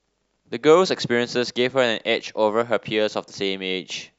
the girl's experiences gave her an edge over her peers of the same age